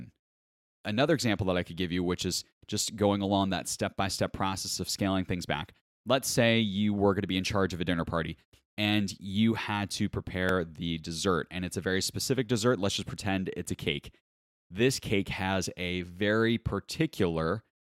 Another example that I could give you, which is just going along that step by step process of scaling things back, let's say you were going to be in charge of a dinner party and you had to prepare the dessert and it's a very specific dessert let's just pretend it's a cake this cake has a very particular